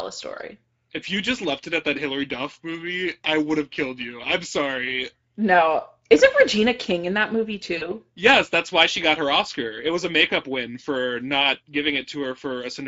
Story. If you just left it at that Hilary Duff movie, I would have killed you. I'm sorry. No. Isn't Regina King in that movie too? Yes, that's why she got her Oscar. It was a makeup win for not giving it to her for A